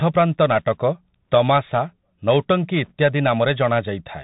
ପଥପ୍ରାନ୍ତ ନାଟକ, ତମାସା, ନୌଟଙ୍କି ଇତ୍ୟାଦି ନାମରେ ଜଣାଯାଇଥାଏ ।